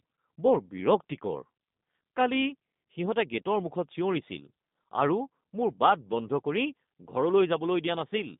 বৰ বিৰক্তিকৰ। কালি সিহঁতে গে'টৰ মুখত চিঞৰিছিল আৰু মোৰ বাট বন্ধ কৰি ঘৰলৈ যাবলৈ দিয়া নাছিল!